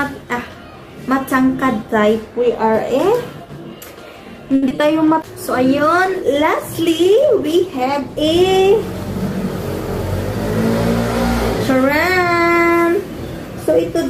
ah, matangkad type. We are, eh, hindi tayo mat... So, ayun. Lastly, we have a... Charan! So, ito